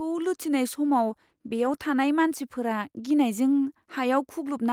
लुथिनाय समाव बेयाव थानाय मानसिफोरा गिनायजों हायाव खुग्लुबना